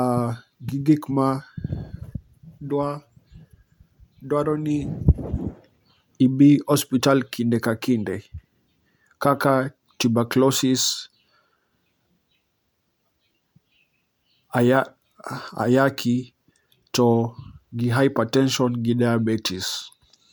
gi gik ma dwaro ni ibi ospital kinde ka kinde. Kaka tuberculosis, ayaki, to gi hypertension gi diabetes.